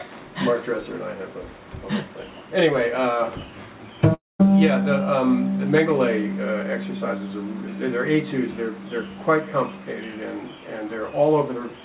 Mark Dresser and I have a, a thing. Anyway, uh, yeah, the um, the Mengoli uh, exercises are they're etudes. They're they're quite complicated and and they're all over the